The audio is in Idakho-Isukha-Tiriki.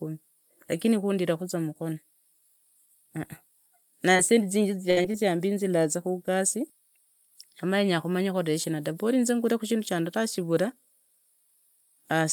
kumi lakini khuraa khuizee mikono ahah na silingi zianje ziambinzilaa khugosi amahenga amanye ngorera shina ta bora inze ngurehha shindu sha ndora shivula has